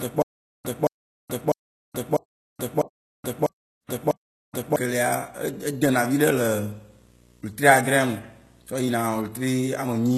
Kelea edē na viɖe le ɣleti adrea me tsɔ yina ɣleti ame enyi